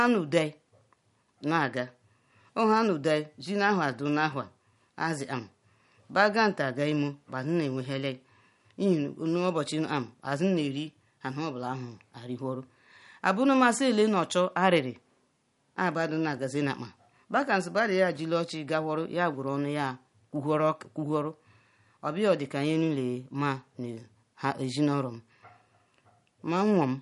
nha neduya yebu nha neduya zinuawha du nawhua azikpam beganta galmo bedia ewehiala Ihe nu obuca awharu arwhuru abumakala ele na ochoeriri kpa badu zineagazi nakpa, beka nu badu njile ochů gahuru yejiri onu kuwhuru obia odika nyenunumaa nu azinuorom manwo